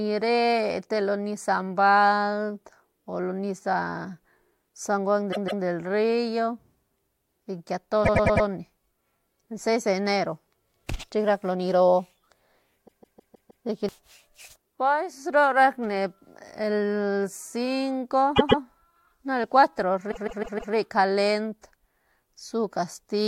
re te loni san balt o loni sa- san juan del rio y quiatoni sies de enero chic rac loni roo pues roc rac ne el cinco no el cuatro rri calendr su casti